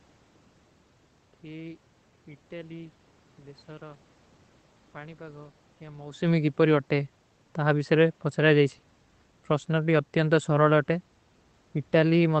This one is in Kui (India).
ଥେ Italy ଦେଶାରା ପାଣୀ ପାଗା କିଯା ମୌସେମୀ ଗୀପରୀ ହୋତେ ହୈ। ତହାଁ ଵିଶରେ ପଚଲା ଜାଈଶୀ। ପ୍ରସ୍ଣକ୍ଡି ଅଥ୍ଯନ୍ତ ସରଲ ହୋତେ ହୈ। ପ୍ରସ୍ଣକ୍ଡି